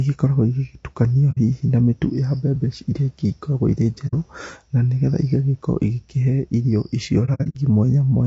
igĩkoragwo igĩtukanio na mĩtu ya mbembe ici ingĩ cigĩkoragwo irĩ njerũ. Na nĩ getha igagĩkorwo ikĩhe irio icio rangi mwanya